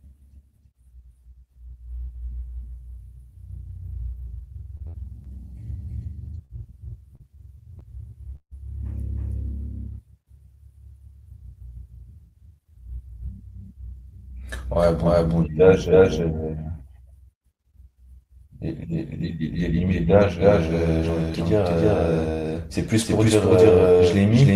Ouais, bon, les limites d'âge, euh, les, les- les- les limites d'âge, euh, j'ai envie de te dire, euh, c'est plus pour dire euh, je l'ai mis,